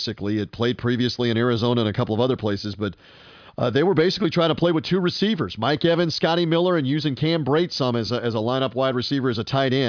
basically. Had played previously in Arizona and a couple of other places, but uh, they were basically trying to play with two receivers, Mike Evans, Scotty Miller, and using Cam Brate some as a, as a lineup wide receiver, as a tight end.